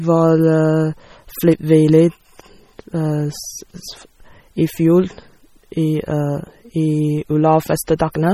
var frivillig s isf i fjor i i Olavsfestdagene.